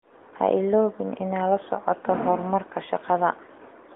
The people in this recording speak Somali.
Ha iloobin inaad la socoto horumarka shaqada.